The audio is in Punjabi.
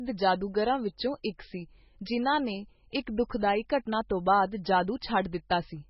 ਜਾਦੂਗਰਾਂ ਵਿੱਚੋਂ ਇੱਕ ਸੀ ਜਿਨ੍ਹਾਂ ਨੇ ਇੱਕ ਦੁਖਦਾਈ ਘਟਨਾ ਤੋਂ ਬਾਅਦ ਜਾਦੂ ਛੱਡ ਦਿੱਤਾ ਸੀ।